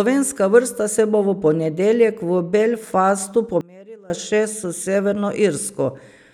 Slovenska vrsta se bo v ponedeljek v Belfastu pomerila še s Severno Irsko.